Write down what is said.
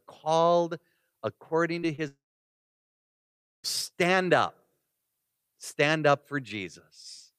called according to his stand up. Stand up for Jesus.